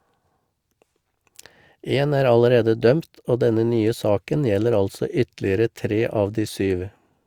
En er allerede dømt, og denne nye saken gjelder altså ytterligere tre av de syv.